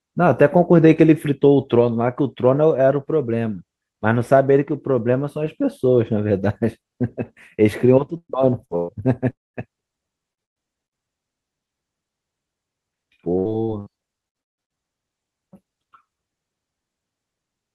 Não, até concordei que ele fritou o trono lá, que o trono era o problema. Mas não sabe ele que o problema são as pessoas, na verdade. Eles criam outro trono, pô. Pô,